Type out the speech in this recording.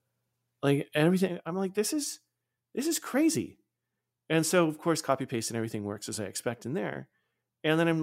Like everything, I'm like, this is, this is crazy. And so, of course, copy paste and everything works as I expect in there. And then I'm